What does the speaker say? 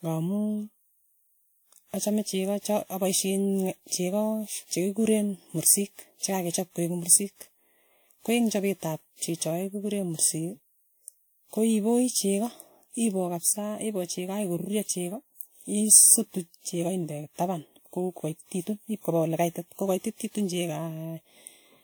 ngamu achame chego cho apaisie chego chegiguren mursik. chagagechop koigu mursik. ko eng chapet ab chechoe kiguren mursik koipoi chego ipoo kapsaaagoi koruryo chego isutu chego inde taban. koi kogaitititun iip kopa olegaitit. kogaitititu chegaaai